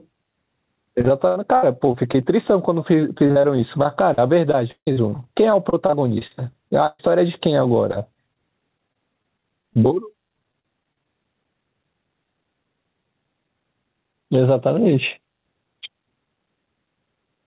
exatamente, cara, pô, fiquei tristão quando fi- fizeram isso. Mas, cara, a verdade mesmo, quem é o protagonista? A história é de quem agora? Boru? Exatamente.